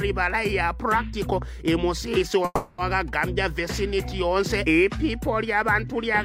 valaiyapra matiko imusisi wakagambya vhesiniti yonse ipipo lyavantu